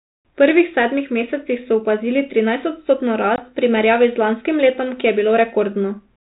V prvih sedmih mesecih so opazili trinajstodstotno rast, v primerjavi z lanskim letom, ki je bilo rekordno.